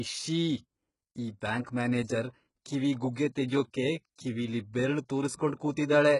ಇಶ್ಶೀ.. ಈ bank manager ಕಿವಿ ಗುಗ್ಗೆ ತೆಗ್ಯೋಕೆ ಕಿವಿಲಿ ಬೆರ್ಳ್ ತೂರುಸ್ಕೊಂಡ್ ಕೂತಿದಾಳೆ.